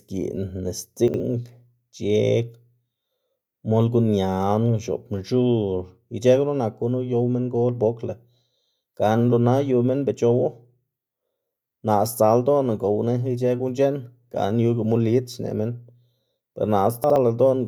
giꞌn, nis dziꞌng, c̲h̲eg, mol guꞌn ñan, x̱oꞌb mx̱ur, ic̲h̲ë gunu nak guꞌn uyow minngol bokla gana lo na yu minn beꞌ c̲h̲owu, naꞌ sdzaꞌl ldoꞌná gowná ic̲h̲ë guꞌn c̲h̲eꞌn, gana yuga molid xneꞌ minn, ber naꞌ sdzaꞌlda ldoꞌná